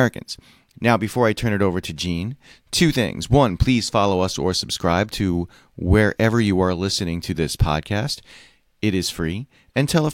Americans. Now, before I turn it over to Gene, two things. One, please follow us or subscribe to wherever you are listening to this podcast. It is free. And tell a